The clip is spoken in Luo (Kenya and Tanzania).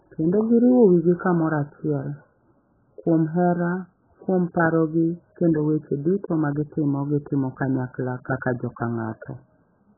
kendo giriwo wigi kamoro achiel kuom hera, kuom parogi kendo weche duto magitimo, gitimo kanyakla kaka joka ng'ato.